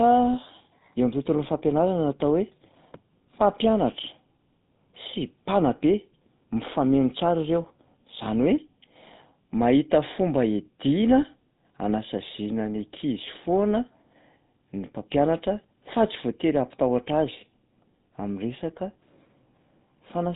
eo am'tontolon'ny fampianarana ny atao hoe mpampianatra sy mpanabe, mifameno tsara ireo, zany hoe mahita fomba hiadiana- hanasaziana ny ankizy foana ny mpampianatra fa tsy voatery hampitahotra azy am'resaka